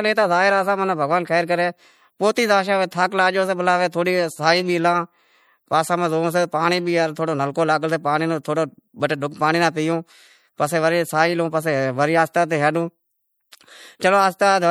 را زائے رہیا ساں ماناں بھگوان خیر کرے پہچی زاشان تھاک لاگیو سے بھلا تھوڑی ساہی بھی لاں پاسے ماہ زویو سے کہ پانڑی رو بھی نلکو لاگل سے پانڑی بھی تھوڑو بہ ٹے ڈھک پانڑی را بھی پیئوں پسے ورے ساہی لوں پسے وری آہستے آہستے ہلوں چلو آہستے آہستے